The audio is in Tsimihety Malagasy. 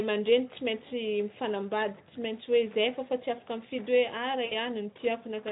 aman-dreny tsy maintsy mifanambady tsy maintsy hoe zay fao fa tsy afaka mifidy hoe: ah, ray ihany ny tiàko na